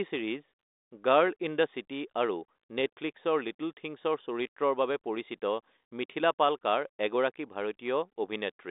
Series girl in the city আৰু নেটফ্লিক্সৰ little থিংছৰ চৰিত্ৰৰ বাবে পৰিচিত মিথিলা পালকাৰ এগৰাকী ভাৰতীয় অভিনেত্ৰী।